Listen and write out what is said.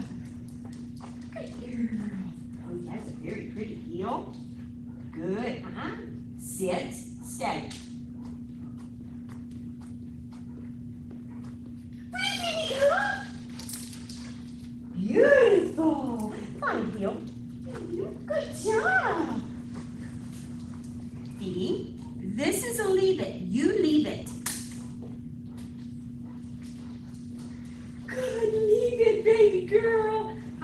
steady. Beautiful. Fine heel. Good job. Phoebe, this is a leave it. You leave it. Good, leave it, baby girl.